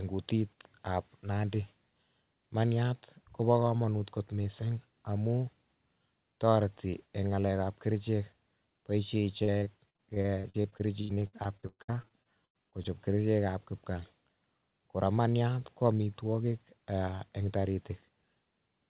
eng kutit ab Nandi maniat Kobo komonut kot mising amun toreti eng ngalek ab kerichek boishe iche chepkerichinik ab kipkaa kochop kerichek ab kipkaa kora maniat ko omitwokik eng toritik